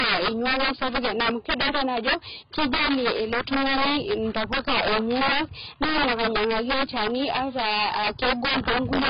naa enyuata sapuk ena amu kedolta naa ajo kijalie ele tung'ani intapuka enyenak nenyok ainyiang'aki olchani ata akegol tonkulie